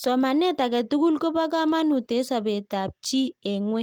somanetab age tugul koba kamanuut eng sobetab chii eng ngweny